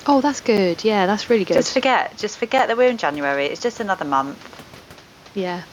Oh, that's good. Yeah, that's really good. Just forget. Just forget that we're in January. It's just another month. Yeah.